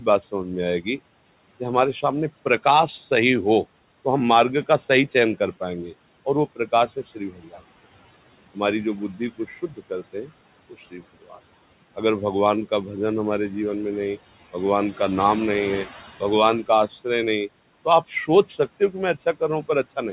बात समझ में आएगी कि हमारे सामने प्रकाश सही हो तो हम मार्ग का सही चयन कर पाएंगे और वो प्रकाश है श्री भगवान हमारी जो बुद्धि को शुद्ध करते हैं वो श्री भगवान है अगर भगवान का भजन हमारे जीवन में नहीं भगवान का नाम नहीं है भगवान का आश्रय नहीं तो आप सोच सकते हो कि मैं अच्छा कर रहा हूँ पर अच्छा नहीं है